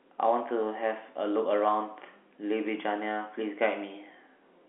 I want to Have A Look around Ljubljana Please Guide Me